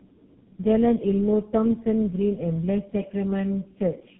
Jalan Ilmu Thomson Green and Blessed Sacrament Church